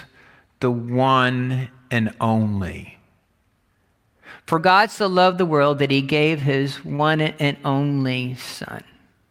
the one and only. For God so loved the world that he gave his one and only Son.